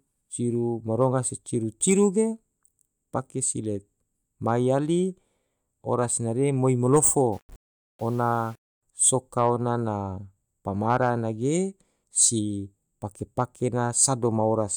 ciru maronga se ciru ciru ge pake silet mai yali oras nare moi malofo ona soka ona na pamara nage si pake pake ena sado ma oras